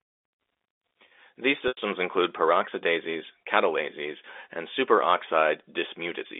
These systems include peroxidases, catalases, and superoxide dismutases.